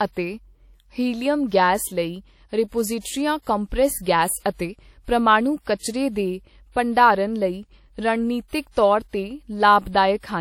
ਅਤੇ helium gas ਲਈ ਰਿਪੋਜਿਟਰੀਆਂ, ਕੰਪ੍ਰੈਸ ਗੈਸ ਅਤੇ ਪ੍ਰਮਾਣੂ ਕਚਰੇ ਦੇ ਭੰਡਾਰਨ ਲਈ ਰਣਨੀਤਕ ਤੌਰ ਤੇ ਲਾਭਦਾਇਕ